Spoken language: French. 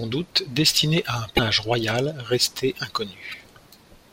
doute destiné à un personnage royal resté inconnu.